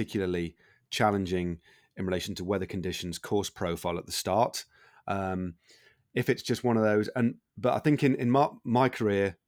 particularly challenging in relation to weather conditions, course profile at the start. Um, if it's just one of those, and but I think in in my, my career